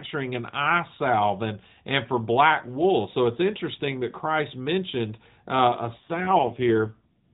an eye salve and, and for black wool. So it's interesting that Christ mentioned uh, a salve here